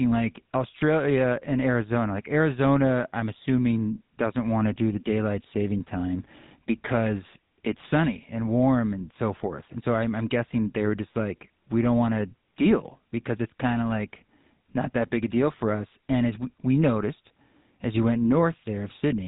like Australia and Arizona, like Arizona, I'm assuming doesn't want to do the daylight saving time because it's sunny and warm and so forth. And so I'm, I'm guessing they were just like, we don't want to deal because it's kind of like not that big a deal for us. And as we, we noticed, as you went north there of Sydney,